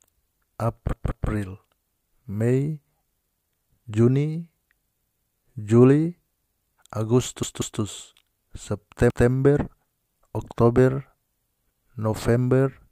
april mei juni juli agustus september oktober november